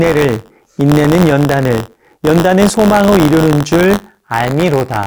인내를 인내는 연단을 연단은 소망을 이루는 줄 알미로다.